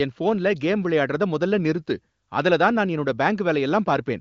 என் ஃபோன்ல கேம் விளையாடுறத மொதல்ல நிறுத்து. அதுல தான் நான் என்னோட பேங்க் வேலை எல்லாம் பார்ப்பேன்.